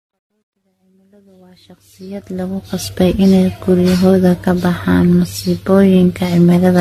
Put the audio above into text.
Qaxootiga cimiladu waa shaqsiyaad lagu qasbay inay guryahooda ka baxaan masiibooyinka cimilada